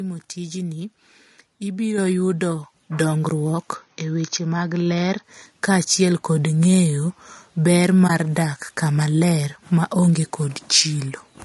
tijni ibiro yudo dongruok e weche mag ler ka achiel kod ng'eyo ber mar dak kamaler ma onge kod chilo.